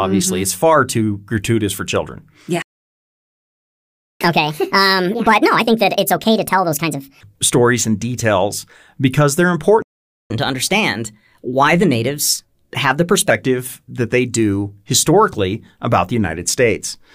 obviously. Mm-hmm. It's far too gratuitous for children. Yeah. Okay. Um, yeah. But no, I think that it's okay to tell those kinds of stories and details because they're important to understand why the natives have the perspective that they do historically about the United States,